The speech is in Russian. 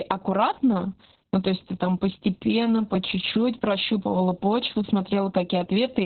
аккуратно? Ну, то есть ты там постепенно, по чуть-чуть прощупывала почву, смотрела, какие ответы,